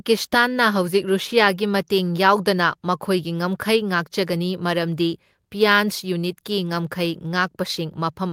ꯇꯥꯖꯤꯀꯤꯁ꯭ꯇꯥꯟꯅ ꯍꯧꯖꯤꯛ ꯔꯨꯁꯤꯌꯥꯒꯤ ꯃꯇꯦꯡ ꯌꯥꯎꯗꯅ ꯃꯈꯣꯢꯒꯤ ꯉꯝꯈꯩ ꯉꯥꯛꯆꯒꯅꯤ ꯃꯔꯝꯗꯤ ꯄ꯭ꯌꯥꯟꯖ ꯌꯨꯅꯤꯠꯀꯤ ꯉꯝꯈꯩ ꯉꯥꯛꯄꯁꯤꯡ ꯃꯐꯝ